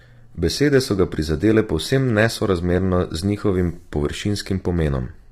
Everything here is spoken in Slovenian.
Besede so ga prizadele povsem nesorazmerno z njihovim površinskim pomenom.